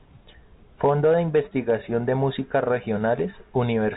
Fondo de Investigación de Músicas Regionales-Universidad